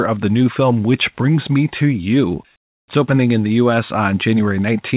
of the new film, Which Brings Me to You. It's opening in the U.S. on January 19,